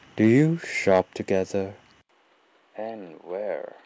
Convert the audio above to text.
do you shop together and where